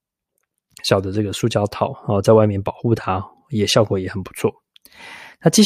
小的这个塑胶套哦，在外面保护它，也效果也很不错。那接